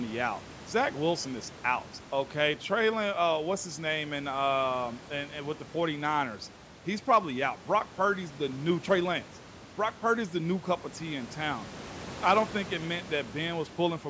the out. Zach Wilson is out. Okay. Traylon, uh, what's his name? And um and, and with the 49ers, he's probably out. Brock Purdy's the new Trey Lance. Brock Purdy's the new cup of tea in town. I don't think it meant that Ben was pulling for